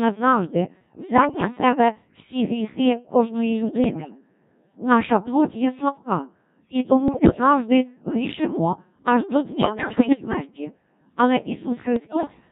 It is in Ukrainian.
назавжди взяв на себе всі гріхи кожної людини. Наша плоть є слабка, і тому ми завжди грішимо аж до дня нашої смерті. Але Ісус Христос